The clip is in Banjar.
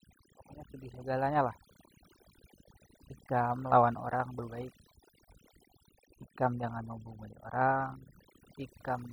pokoknya sugih sagalanya lah ikam lawan orang bebaik, ikam jangan membunguli orang, ikam